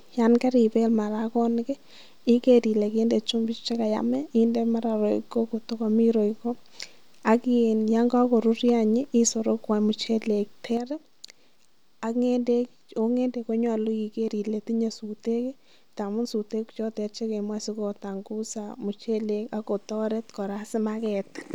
yan karibel marakonik iger ile kende chumbik che kayam. Inde mara kotko komi royco ak iin yon kogoruryo any isorogu any muchelek ter ak ng'endek oo ng'endek konyolu iger kole tinye sutek ngamun sutek chotet che kemoche asikotangus muchelek ak kotoret kora simagetin.